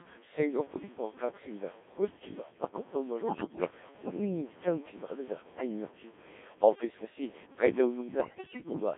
ꯁꯦꯡꯗꯣꯛꯄꯒꯤ ꯄꯥꯎꯇꯥꯛꯁꯤꯡꯗ ꯎꯠꯈꯤꯕ ꯑꯀꯨꯞꯄ ꯃꯔꯣꯜ ꯑꯗꯨꯗ ꯄꯨꯛꯅꯤꯡ ꯆꯪꯈꯤꯕ ꯑꯗꯨꯗ ꯑꯩ ꯉꯛꯈꯤ꯫ ꯑꯣꯐꯤꯁ ꯑꯁꯤ ꯀꯩꯗꯧꯅꯨꯡꯗ ꯑꯁꯤꯒꯨꯝꯕ